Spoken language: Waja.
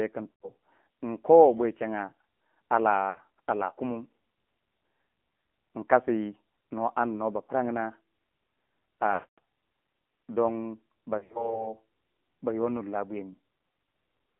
kin mi ko bwashangya a lah alah kumu mi kasi nọ aŋ nwo ba pirangina a don ba yo ba yo nur labwiya mi